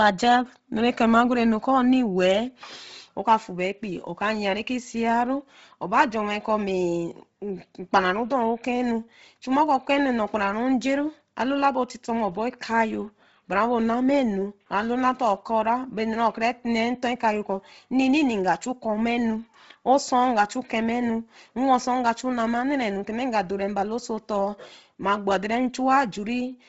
jaa ɛnu ra own kema gru-nu kɔ̄ wel wo ka ful be ɛkpii oka yii reke sii-o reba jonwe kɔ̄ kporoo dori okenu juma kɔ̄ nnee kpronn njayi alola be tetemo boree ka yor bra bo nnamanu be alola te own corra ba own kra nee tor kayor kɔ̄ nnenni nja chu corma ɛnu osoo-oh nka kema we s-oh nga chu nama naranu tema be dore mbalo oso tor tere chu ajuri